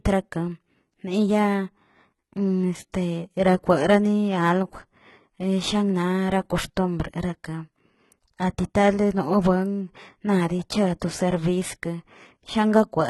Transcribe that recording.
tra'aka niya este erakwereni algwə, eshalna ra koxtumbr araka, atitale nobuen nadi chato serbiske, jiangakwereba